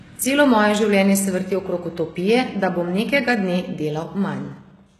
Celo moje življenje se vrti okrog utopije, da bom nekega dne delal manj.